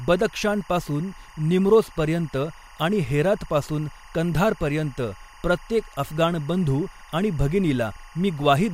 बदक्षान पासून निमरोजपर्यंत आणि हेरातपासून कंधारपर्यंत प्रत्येक अफगाण बंधू आणि भगिनीला मी ग्वाही